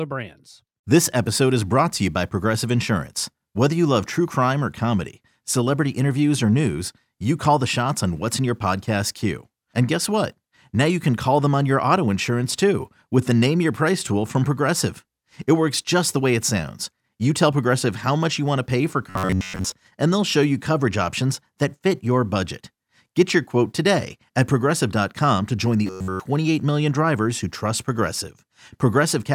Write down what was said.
Brands. This episode is brought to you by Progressive Insurance. Whether you love true crime or comedy, celebrity interviews or news, you call the shots on what's in your podcast queue. And guess what? Now you can call them on your auto insurance too with the Name Your Price tool from Progressive. It works just the way it sounds you tell Progressive how much you want to pay for car insurance, and they'll show you coverage options that fit your budget. Get your quote today at progressive.com to join the over 28 million drivers who trust Progressive. Progressive